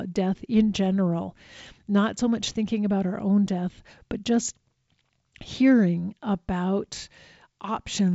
death in general, not so much thinking about our own death, but just hearing about options